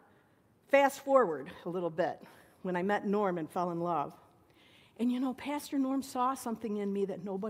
fast forward a little bit when I met Norm and fell in love. And you know, Pastor Norm saw something in me that nobody